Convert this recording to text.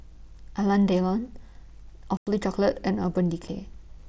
Alain Delon Awfully Chocolate and Urban Decay